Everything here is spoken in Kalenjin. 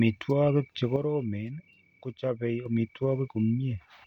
omituokik chikoromen kuchopei omituokik kumnyee.